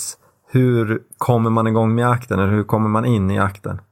hur kommer man igång med jakten eller hur kommer man in i jakten?